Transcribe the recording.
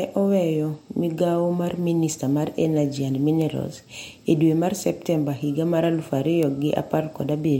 oweyo migawo mar Minista mar Energy and Minerals e dwe mar Septemba higa mar aluf ariyo gi apar kod abiriyo,